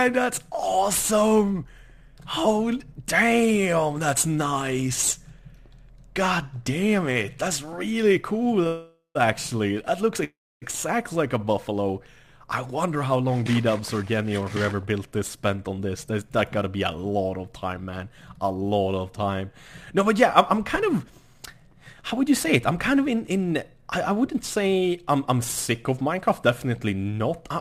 that's awesome. Holy... Damn, that's nice. God damn it. That's really cool, actually. That looks exactly like a buffalo. I wonder how long B-Dubs or Jenny or whoever built this spent on this. That's, that gotta be a lot of time, man. A lot of time. No, but yeah, I'm, I'm kind of... How would you say it? I'm kind of in... in I, I wouldn't say I'm, I'm sick of Minecraft, definitely not.